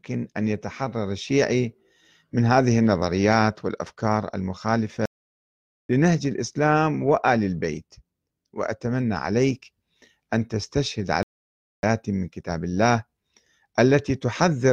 أن يتحرر الشيعي من هذه النظريات والأفكار المخالفة لنهج الإسلام وآل البيت وأتمنى عليك أن تستشهد عليهم بآيات من كتاب الله التي تحذر